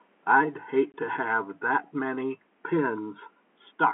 I'd hate to have that many pins stuck